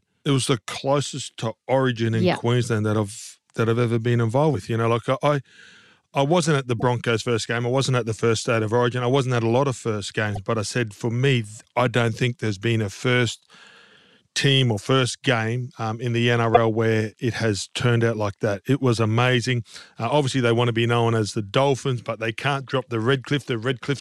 it was the closest to Origin in Queensland that I've that I've ever been involved with. You know, like I, I I wasn't at the Broncos' first game. I wasn't at the first state of origin. I wasn't at a lot of first games, but I said for me, I don't think there's been a first team or first game um, in the NRL where it has turned out like that. It was amazing. Uh, obviously, they want to be known as the Dolphins, but they can't drop the Redcliffe, the Redcliffe